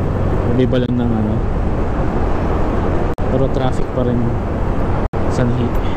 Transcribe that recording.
no? iba lang ng ano pero traffic pa rin sanhi